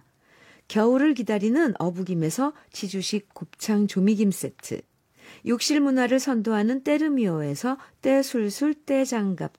겨울을 기다리는 어부김에서 지주식 곱창 조미김 세트, 욕실 문화를 선도하는 때르미오에서 때술술 때장갑과